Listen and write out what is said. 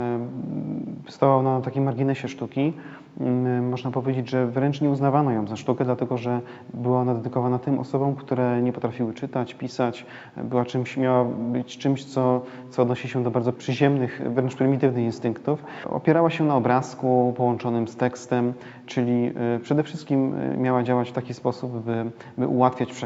stawał na takim marginesie sztuki. Mm, y, można powiedzieć, że wręcz nie uznawano ją za sztukę, dlatego że była ona dedykowana tym osobom, które nie potrafiły czytać, pisać, była czymś, miała być czymś, co, co odnosi się do bardzo przyziemnych, wręcz prymitywnych instynktów. Opierała się na obrazku połączonym z tekstem, czyli y, przede wszystkim y, miała działać w taki sposób, by, by ułatwiać